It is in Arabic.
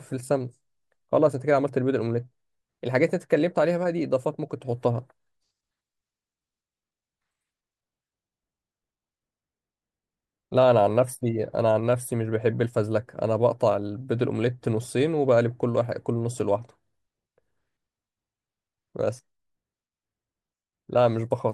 في السمن خلاص انت كده عملت البيض الاومليت الحاجات اللي اتكلمت عليها بقى دي اضافات ممكن تحطها لا انا عن نفسي انا عن نفسي مش بحب الفزلكه انا بقطع البيض الاومليت نصين وبقلب كل واحد كل نص لوحده بس لا مش بخاطر